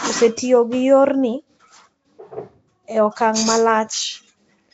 osetiyo gi yorni e okang' malach.